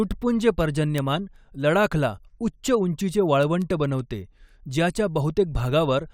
तुटपुंजे पर्जन्यमान लडाखला उच्च उंचीचे वाळवंट बनवते ज्याच्या बहुतेक भागावर